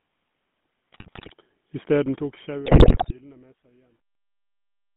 Isteden tok sjauerne bilene med seg hjem.